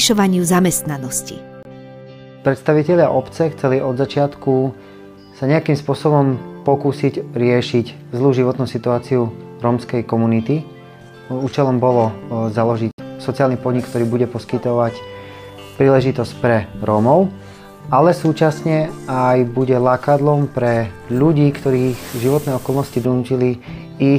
zvyšovaniu zamestnanosti. Predstavitelia obce chceli od začiatku sa nejakým spôsobom pokúsiť riešiť zlú životnú situáciu rómskej komunity. Účelom bolo e, založiť sociálny podnik, ktorý bude poskytovať príležitosť pre Rómov, ale súčasne aj bude lákadlom pre ľudí, ktorých životné okolnosti donútili